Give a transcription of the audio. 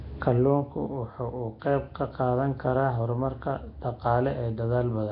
Kalluunku waxa uu qayb ka qaadan karaa horumarka dhaqaale ee dalal badan.